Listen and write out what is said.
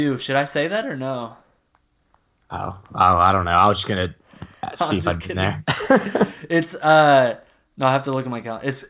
do. Should I say that or no? Oh, oh, I don't know. I was just gonna see I'm if I'd been there. it's uh, no, I have to look at my calendar. It's